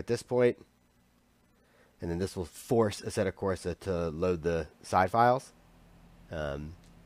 at this point and then this will force Assetto Corsa to load the side files um,